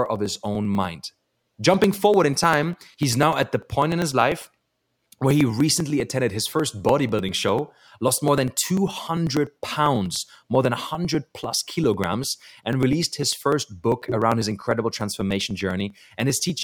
of his own mind jumping forward in time he's now at the point in his life where he recently attended his first bodybuilding show, lost more than 200 pounds, more than 100 plus kilograms, and released his first book around his incredible transformation journey and is teaching